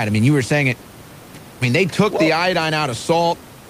i mean you were saying it i mean they took well, the iodine out of salt